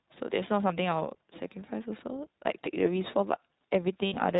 so that's not something I would sacrifice also like take the risk for but everything other